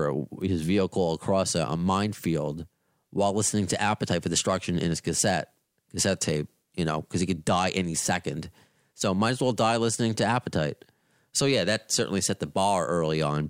a, his vehicle across a, a minefield while listening to Appetite for Destruction in his cassette cassette tape, you know, because he could die any second. So might as well die listening to Appetite. So yeah, that certainly set the bar early on.